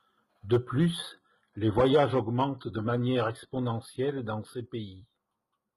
De plus les voyages augmentent de manière exponentielle dans ces pays.